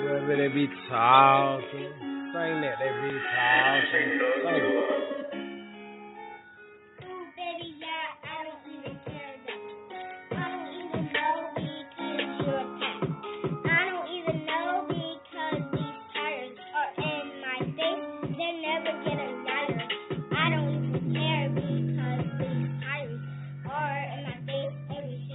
baby, they be talking. Sing that, they be talking. Sing it.